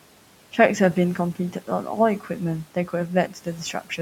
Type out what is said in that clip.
checks have been completed on all equipment that could have led to the